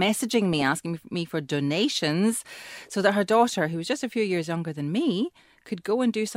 messaging me, asking me for donations so that her daughter, who was just a few years younger than me, could go and do some